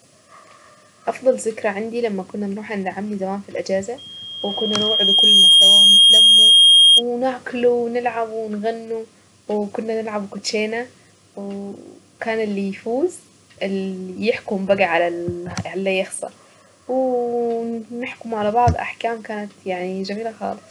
افضل ذكرى عندي لما كنا نروح عند عمي زمان في الاجازة وكنا نقعد كلنا سوا ونتلمو وناكله ونلعب ونغنوا وكنا نلعب كوتشينة وكان اللي يفوز اللي يحكم بقى على على اللي يخسر وكنا نحكموا على بعض احكام كانت يعني جميلة خالص.